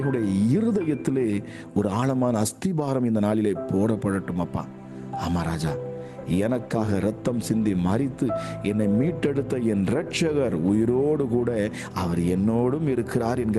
பிள்ளைகளுடைய இருதயத்திலே ஒரு ஆழமான அஸ்திபாரம் இந்த நாளிலே போடப்படட்டும் அப்பா ஆமாம் ராஜா எனக்காக இரத்தம் சிந்தி மறித்து என்னை மீட்டெடுத்த என் ரட்சகர் உயிரோடு கூட அவர் என்னோடும் இருக்கிறார் என்கிற